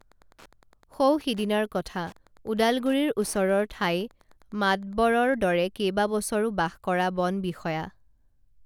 সৌ সিদিনাৰ কথা ওদালগুৰিৰ ওচৰৰ ঠাই মাতব্বৰৰ দৰে কেইবাবছৰো বাস কৰা বনবিষয়া